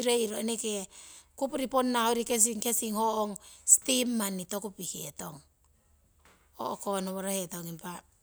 sireiro eneke kupuri ponna. hoyori kesing kesing ho ong steam manni toku pihetong, o'konoworohetong impa